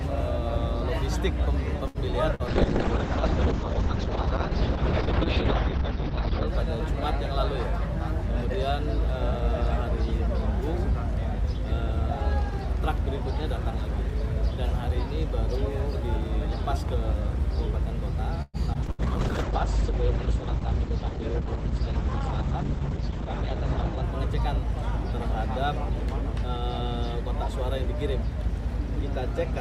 uh, logistik pemilihan tahun 2024 berupa kotak suara itu sudah tiba di Kansel pada Jumat yang lalu ya. Kemudian eh, hari Minggu eh, truk berikutnya datang lagi dan hari ini baru dilepas ke kabupaten kota. Namun sebelum dilepas, sebelum surat kami ke KPU Provinsi Kalimantan Selatan, kami akan melakukan pengecekan terhadap eh, kotak suara yang dikirim kita cek